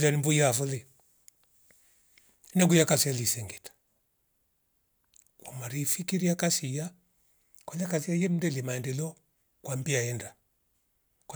limbu yafole naguya kase lisengeta kwama lifikiria kasi ya koja kazi ya yemde limaendelo kwambia enda